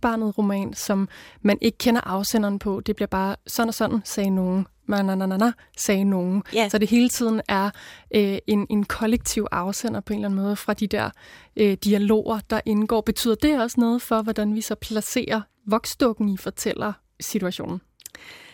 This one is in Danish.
voksbarnet roman, som man ikke kender afsenderen på. Det bliver bare sådan og sådan, sagde nogen. Na, na, na, na, na, sagde nogen. Ja. Så det hele tiden er øh, en, en kollektiv afsender på en eller anden måde fra de der øh, dialoger, der indgår. Betyder det også noget for, hvordan vi så placerer voksdukken i fortæller situationen?